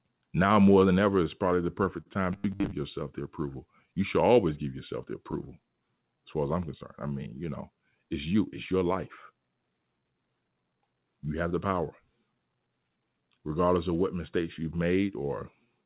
Now, more than ever, is probably the perfect time to give yourself the approval. You should always give yourself the approval, as far as I'm concerned. I mean, you know, it's you, it's your life. You have the power. Regardless of what mistakes you've made, or